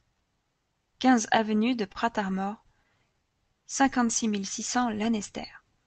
quinze avenue de Prat Ar Mor, cinquante-six mille six cents Lanester